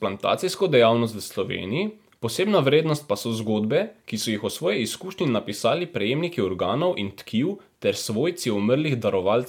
transplantacijsko dejavnost v Sloveniji, posebna vrednost pa so zgodbe, ki so jih o svoji izkušnji napisali prejemniki organov in tkiv ter svojci umrlih darovalcev